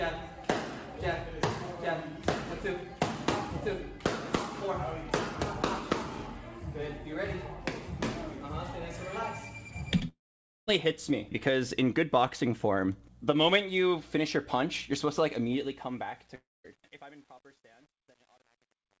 jab, jab, jab. Good. ready? Uh-huh. Stay nice and relaxed. hits me because in good boxing form, the moment you finish your punch, you're supposed to like immediately come back to guard. If I'm in proper stance, then it automatically gets blocked.